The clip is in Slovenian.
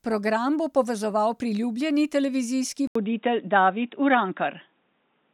Program bo povezoval priljubljeni televizijski voditelj David Urankar.